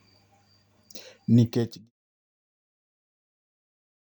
Nikech gimedo mor e ngima wa.